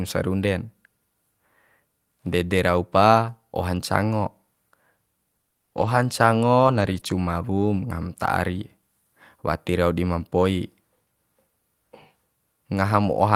sarunden ndede rau pa oha ncango oha ncango na ricu mawum ngaham ta ari wati rau dima mpoi ngaham oha